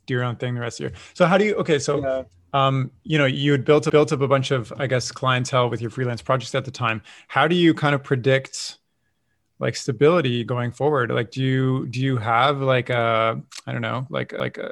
do your own thing the rest of the year. So how do you? Okay, so yeah. um, you know you had built up a bunch of I guess clientele with your freelance projects at the time. How do you kind of predict? like stability going forward like do you do you have like a i don't know like